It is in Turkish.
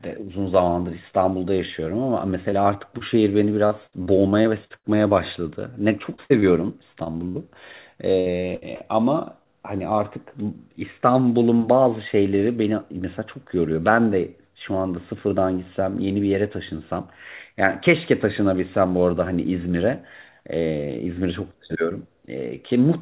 de uzun zamandır İstanbul'da yaşıyorum ama mesela artık bu şehir beni biraz boğmaya ve sıkmaya başladı. Ne çok seviyorum İstanbul'u. Ee, ama hani artık İstanbul'un bazı şeyleri beni mesela çok yoruyor. Ben de şu anda sıfırdan gitsem, yeni bir yere taşınsam. Yani keşke taşınabilsem bu arada hani İzmir'e. Ee, İzmir'i çok seviyorum. E, ki